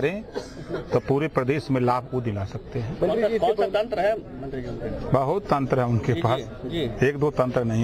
करें तो पूरे प्रदेश में लाभ वो दिला सकते हैं कौन सा तंत्र है बहुत तंत्र है उनके पास एक दो तंत्र नहीं